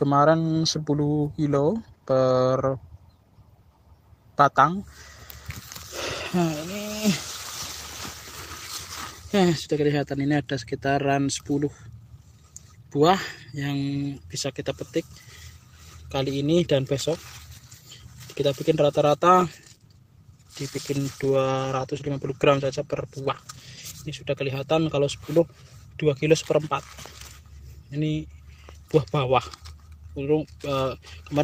kemarin 10 kilo per batang. nah ini ya sudah kelihatan ini ada sekitaran 10 buah yang bisa kita petik kali ini dan besok kita bikin rata-rata dibikin 250 gram saja per buah ini sudah kelihatan kalau 10 2 kilo seperempat ini buah bawah burung eh, kemarin